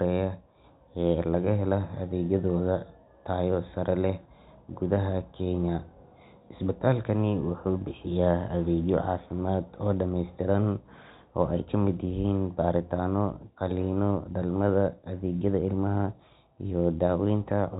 horreeya ee laga helo adeegyadooda tayo sare leh gudaha Kenya. Isbitaalkani wuxuu bixiya adeegyo caafimaad oo dhameystiran oo ay ka mid yihiin baaritaanno, qalliinno, dhalmada, adeegyada ilmaha iyo daaweynta